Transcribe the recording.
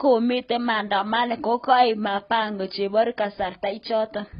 chekomiten maadamano kokokaip mabango cheparu kasartan ichano.